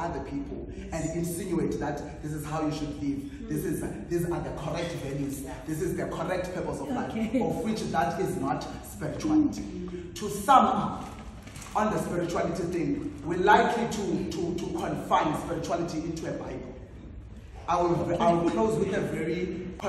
other people and insinuate that this is how you should live. This is, these are the correct values. This is the correct purpose of life, of which that is not spirituality. To sum up on the spirituality thing, we're likely to, to, to confine spirituality into a Bible. I will, okay. I will close with a very